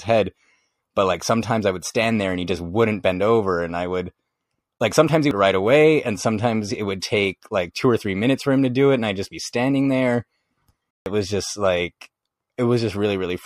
head but like sometimes i would stand there and he just wouldn't bend over and i would like sometimes he it right away and sometimes it would take like two or three minutes for him to do it and i'd just be standing there it was just like it was just really really